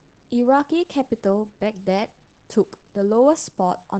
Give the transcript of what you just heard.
Iraqi capital Baghdad took the lowest spot on